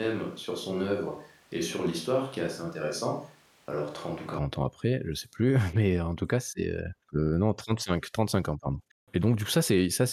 sur son œuvre et sur l'histoire qui est assez intéressant. Alors 30 ou 40 ans après, je sais plus, mais en tout cas, c'est euh, euh, non 35, 35 ans pardon. Et donc du coup ça c'est ça c'est